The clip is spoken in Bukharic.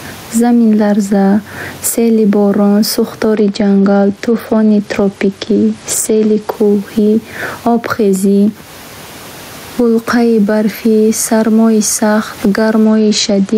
заминларза, сели борон, сӯхтори ҷангал, тӯфони тропикӣ, сели кӯҳӣ, обхезӣ, булқаи барфӣ, амвоҷи баланд, сармои сахт, гармои шадид,